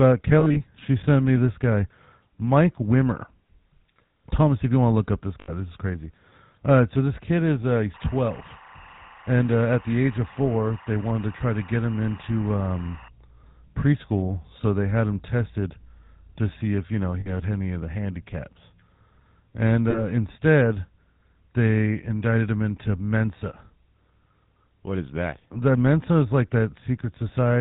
about Kelly. She sent me this guy, Mike Wimmer. Thomas, if you want to look up this guy, this is crazy. All right, so this kid is uh, he's twelve, and uh, at the age of four, they wanted to try to get him into um, preschool, so they had him tested to see if you know he had any of the handicaps, and instead, they indicted him into Mensa. What is that? The Mensa is like that secret society